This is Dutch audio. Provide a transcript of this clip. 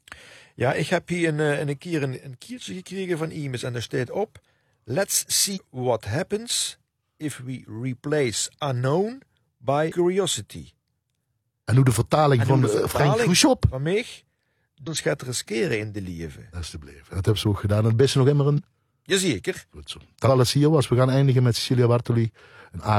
Ja, ik heb hier een, eh, een keer een, een kiertje gekregen van Imes en daar staat op: Let's see what happens if we replace unknown by curiosity. En hoe de vertaling van de eh, Frank Khrushchev. Van mij, de mozen gaat riskeren in de leven. Alsjeblieft. Dat hebben ze ook gedaan. En beste nog immer een Jazeker. Goed zo. Dankjewel dat je hier was. We gaan eindigen met Cecilia Bartoli een